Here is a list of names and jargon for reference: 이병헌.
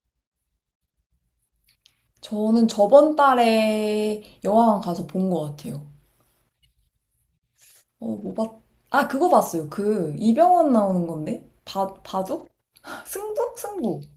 저는 저번 달에 영화관 가서 본 것 같아요. 어, 뭐 봤, 아, 그거 봤어요. 그, 이병헌 나오는 건데? 바, 바둑? 승부? 승부.